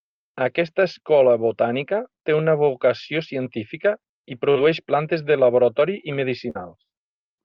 Aquesta escola botànica té una vocació científica i produeix plantes de laboratori i medicinals.